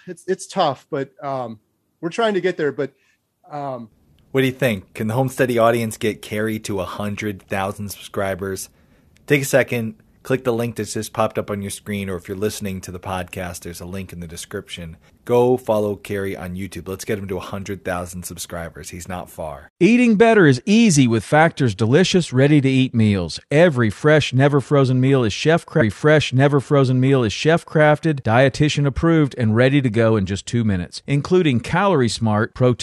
it's it's tough, but um we're trying to get there. But um, what do you think? Can the Homesteady audience get Carrie to 100,000 subscribers? Take a second, click the link that's just popped up on your screen, or if you're listening to the podcast, there's a link in the description. Go follow Carrie on YouTube. Let's get him to 100,000 subscribers. He's not far. Eating better is easy with Factor's delicious, ready to eat meals. Every fresh, never frozen meal is chef crafted, dietitian approved, and ready to go in just two minutes, including Calorie Smart, Protein